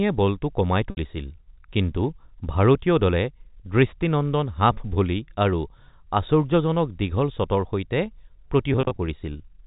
বলটো কমাই তুলিছিল, কিন্তু ভাৰতীয় দলে দৃষ্টিনন্দন হাফ-ভলি আৰু আশ্চৰ্যজনক দীঘল শ্বটৰ সৈতে প্ৰতিহত কৰিছিল।